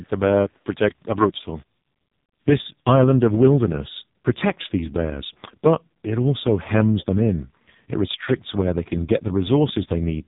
the bear, protect Abruzzo. This island of wilderness protects these bears, but it also hems them in. It restricts where they can get the resources they need